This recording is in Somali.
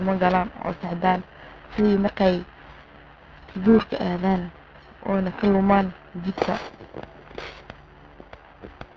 isticmalan markey jdka kaduman.